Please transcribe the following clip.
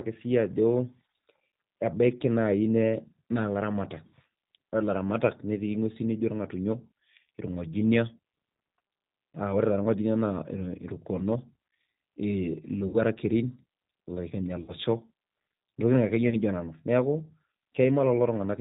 ake siiyie ajo, ebaiki naaji naa ilaramatak, netii nguesi naijo ilngatunyo. ilmgojinia, aa ore taa ilo naa irkono. ilowuarak kerin. ilkinyia lasho. ntokitin akeyie naijo nena. neekj keimaa lelo tunganak